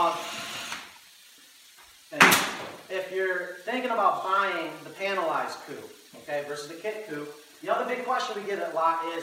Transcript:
uh, if you're thinking about buying the panelized coop, okay, versus the kit coop, the other big question we get a lot is